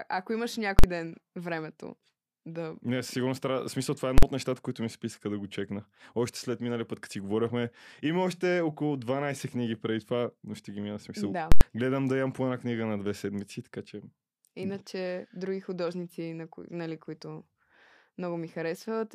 ако имаш някой ден времето да. Не, сигурно стара. Смисъл, това е едно от нещата, които ми се писаха да го чекна. Още след миналия път, като си говорихме, има още около 12 книги преди това, но ще ги мина смисъл. Да. Гледам да ям по една книга на две седмици, така че. Иначе други художници, на кои, нали, които много ми харесват.